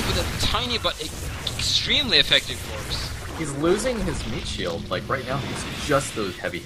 with a tiny but extremely effective force. He's losing his meat shield. Like, right now, he's just those heavy